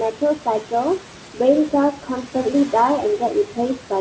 natural cycle brain cells constantly die and get replaced by